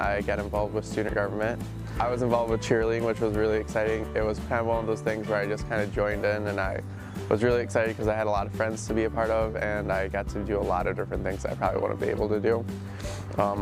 I got involved with student government. I was involved with cheerleading, which was really exciting. It was kind of one of those things where I just kind of joined in and I was really excited because I had a lot of friends to be a part of and I got to do a lot of different things I probably wouldn't be able to do. Um,